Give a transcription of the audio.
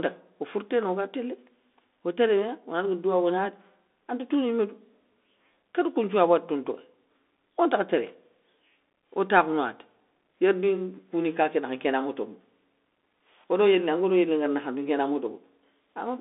ndaga, o fourténa oga télé, o térénéya, ona daga douwa ona ri, ante tounou yimé dou, kéte kounthiou wa watou ntoya, ontakha téréné, otakhounata, yérdi kouni ka ké nakha nké na moto ŋwoutou, odo yélina odo yélingara nakhandou nké na moto woutou, anŋatou